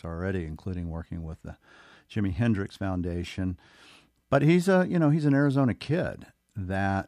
already, including working with the Jimi Hendrix Foundation. But he's a, you know, he's an Arizona kid that